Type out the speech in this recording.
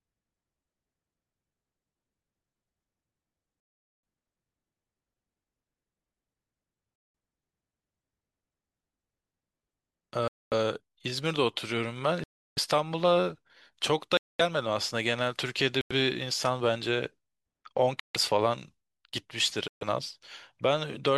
Ee, İzmir'de oturuyorum ben. İstanbul'a çok da gelmedim aslında. Genel Türkiye'de bir insan bence 10 kez falan gitmiştir en az. Ben dört